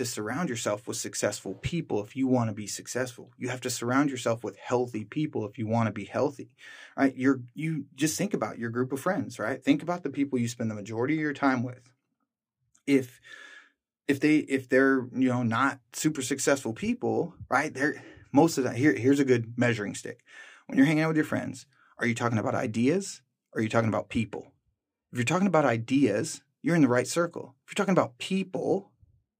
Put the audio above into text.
surround yourself with successful people if you want to be successful. You have to surround yourself with healthy people if you want to be healthy. Right? You're you just think about your group of friends, right? Think about the people you spend the majority of your time with. If if they if they're you know not super successful people, right? They're most of the here here's a good measuring stick. When you're hanging out with your friends, are you talking about ideas? Or are you talking about people? If you're talking about ideas, you're in the right circle. If you're talking about people,